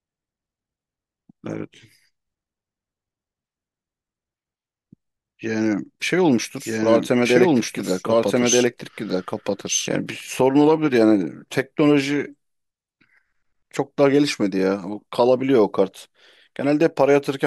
Evet. Yani şey olmuştur. ATM'de elektrik gider, kapatır. Yani bir sorun olabilir yani. Teknoloji çok daha gelişmedi ya. Bu kalabiliyor o kart. Genelde para yatırırken